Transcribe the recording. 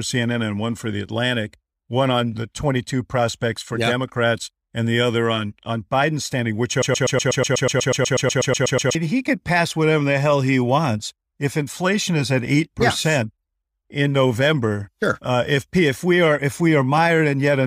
CNN and one for The Atlantic, one on the 22 prospects for yep. Democrats and the other on, on Biden's standing, which are mean, he could pass whatever the hell he wants. If inflation is at 8%, yes. In November, sure. Uh, if P, if we are if we are mired in yet